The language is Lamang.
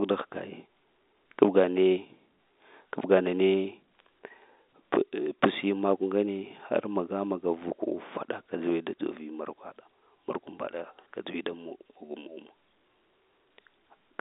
da hga. Kabga ne kabga kabga nane eeppsi makwŋane har maga-magi vuk ufaɗa ka dzuwi da dzovi markwaɗa markun mbaɗa, kadzuwi da həb wuma